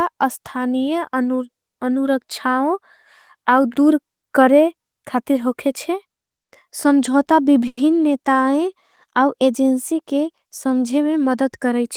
अस्थानिय अनुरक्षाओं आव दूर करे खातिर होके छे। सम्झोता विभीन नेताओं आव एजेंसी के समझे में मदद करे